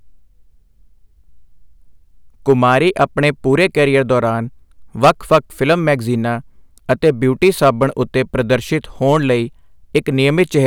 ਕੁਮਾਰੀ ਆਪਣੇ ਪੂਰੇ ਕੈਰੀਅਰ ਦੌਰਾਨ ਵੱਖ ਵੱਖ ਫ਼ਿਲਮ ਮੈਗਜ਼ੀਨਾਂ ਅਤੇ ਬਿਊਟੀ ਸਾਬਣ ਉੱਤੇ ਪ੍ਰਦਰਸ਼ਿਤ ਹੋਣ ਲਈ ਇੱਕ ਨਿਯਮਿਤ ਚਿਹਰਾ